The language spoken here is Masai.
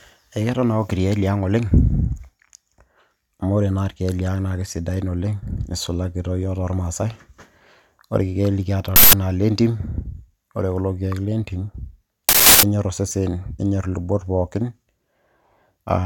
Eketon aok irkeek liang' oleng',amu ore naa irkeek liang' na kesidain oleng' neisulaki toi yiok tormasai. Ore irkeek likiata oleng' na lentim. Ore kulo keek lentim na kenyor osesen nenyor ilubot pookin.